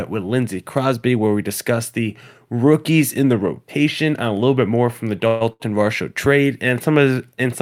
with Lindsey Crosby, where we discuss the rookies in the rotation and a little bit more from the Dalton Varsho trade and some of his, and some